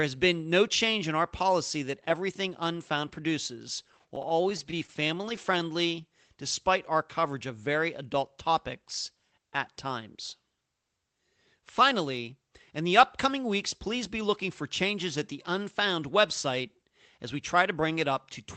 has been no change in our policy that everything Unfound produces will always be family friendly, despite our coverage of very adult topics at times. Finally, in the upcoming weeks, please be looking for changes at the Unfound website as we try to bring it up to